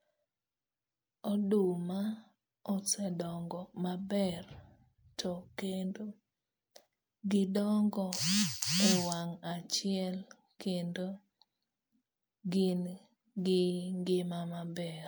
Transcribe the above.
oduma osedongo maber to kendo gidongo e wang' achiel kendo gin gi ngima maber.